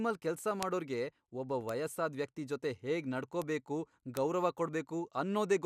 ನಿಮ್ಮಲ್ಲ್ ಕೆಲ್ಸ ಮಾಡೋರ್ಗೆ ಒಬ್ಬ ವಯಸ್ಸಾದ್ ವ್ಯಕ್ತಿ ಜೊತೆ ಹೇಗ್ ನಡ್ಕೊಬೇಕು, ಗೌರವ ಕೊಡ್ಬೇಕು ಅನ್ನೋದೇ